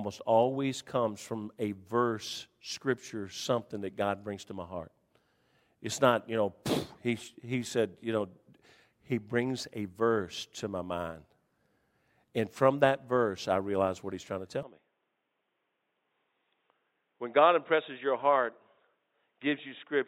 almost always comes from a verse, scripture, something that God brings to my heart. It's not, you know, he, he said, you know, he brings a verse to my mind. And from that verse, I realize what he's trying to tell me. When God impresses your heart, gives you